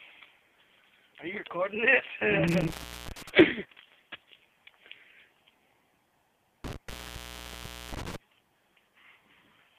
Are you recording this?